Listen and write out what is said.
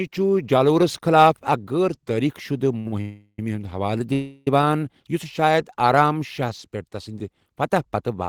چھٗ جالورس خلاف اکھ غٲر تٲریخ شدہ مُہمہِ ہٖند حوالہٕ دِوان ، یوٚسہٕ شاید آرام شاہس پیٹھ تمِسندِ فتح پتہٕ